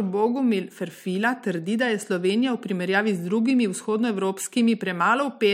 Bogomil Ferfila trdi, da je Slovenija v primerjavi z drugimi vzhodnoevropskimi premalo